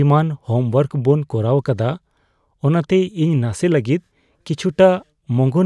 ᱯᱚᱨᱤᱢᱟᱱ ᱦᱳᱢᱼᱳᱣᱟᱨᱠ ᱵᱚᱱ ᱠᱚᱨᱟᱣ ᱟᱠᱟᱫᱟ ᱚᱱᱟᱛᱮ ᱤᱧ ᱱᱟᱥᱮ ᱞᱟᱹᱜᱤᱫ ᱠᱤᱪᱷᱩᱴᱟ ᱢᱚᱜᱚᱱᱤᱧ